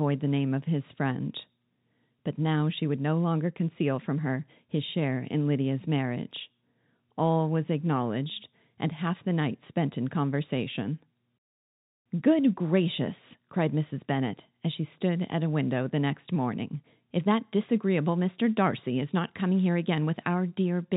avoid the name of his friend. But now she would no longer conceal from her his share in Lydia's marriage. All was acknowledged, and half the night spent in conversation. Good gracious, cried Mrs. Bennet, as she stood at a window the next morning, if that disagreeable Mr. Darcy is not coming here again with our dear